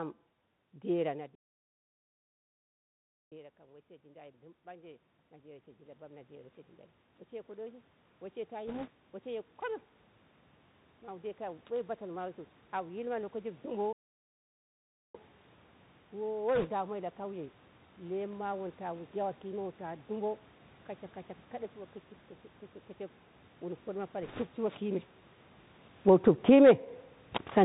Dera na dera kai woshe jinda ayimiu ɗɨm ɓanje na dera shi dinaga ayimiu ɗɨm ɓanje na dera she jinda bam, na dera she jinda bam, woshe koɗoyiu, woshe tayi mumu yikɨu au yilma lokoshimi dumbo wowoi da mai la kauye lem mawu ta wun tawa kime wunta dumbo kashakasha wun kaɗe shurwo kɨshɨp, kɨshɨp, kɨshɨp wun pottima pani tup shirwo kime bou tup kime saanmu wun do ɗuko sharap wun shara, douye sharai.